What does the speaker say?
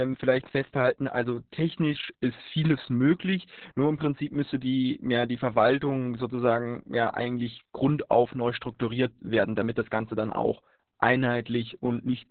ähm, vielleicht festhalten, also technisch ist vieles möglich, nur im Prinzip müsste die, ja, die Verwaltung sozusagen ja eigentlich grundauf neu strukturiert werden, damit das Ganze dann auch einheitlich und nicht